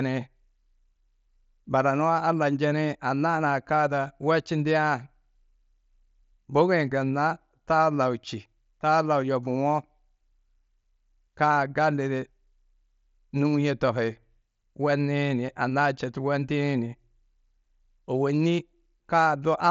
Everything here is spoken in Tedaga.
njeni, baranuwo Alla njeni anna hunã ka ada wečindiã bugo-ĩ gunna taa lau čî. Taa lau yobuwo ka-ã gali di nûŋie tohi. Weniĩ ni anna-ã četu wendiĩ ni ôwonni ka-ã du